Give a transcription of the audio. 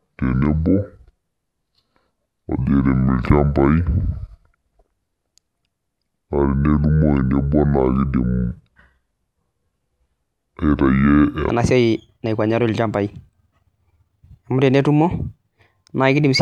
tenebo airem ilchambai naa tenetumo tenebo naa kiidim aitayu ena siai naikonyarri ilchambai amu tenetumo, naa kiidim si